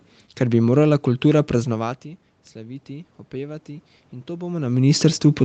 kar bi morala kultura praznovati, slaviti, opevati, in to bomo na ministrstvu